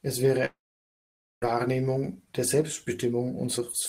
Es wäre Wahrnehmung der Selbstbestimmung unseres